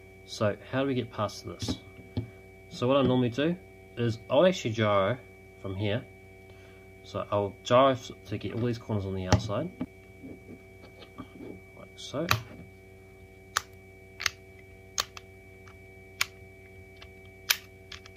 So how do we get past this? So what I normally do is I'll actually gyro from here. So I'll gyro to get all these corners on the outside so.